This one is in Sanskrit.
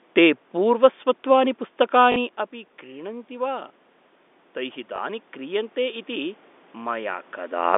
ते पूर्वस्वत्वानि पुस्तकानि अपि क्रीणन्ति वा? तैः तानि क्रीयन्ते इति मया कदापि